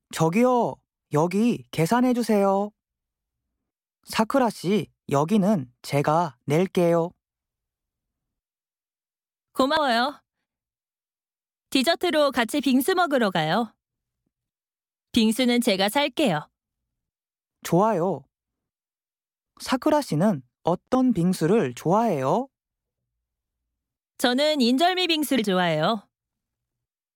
저기요, 여기 계산해 주세요. 사쿠라 씨, 여기는 제가 낼게요. 고마워요. 디저트로 같이 빙수 먹으러 가요. 빙수는 제가 살게요. 좋아요. 사쿠라 씨는 어떤 빙수를 좋아해요? 저는 인절미 빙수를 좋아해요.